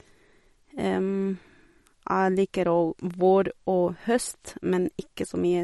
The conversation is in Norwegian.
Jeg liker òg vår og høst, men ikke så mye